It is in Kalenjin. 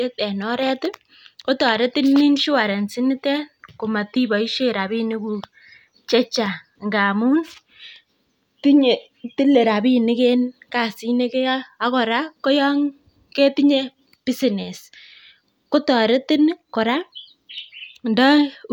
en oret, kotoretin insurance initet komatiboishen rabiniguk chechang ng'amun tile rabinik en kasit nekeyoe ak kora ko yon ketinye business kotoretin kora ndo